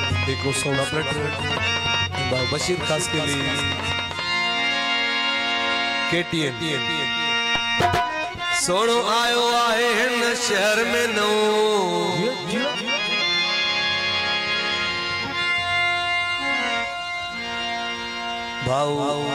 लिए देखो sound operator बाव बशीर खास के लिए केटीएम सोनो आयो आहे हिन शहर में नो भाऊ